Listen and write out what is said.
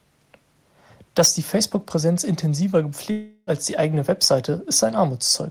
Dass die Facebook-Präsenz intensiver gepflegt als die eigene Website, ist ein Armutszeugnis.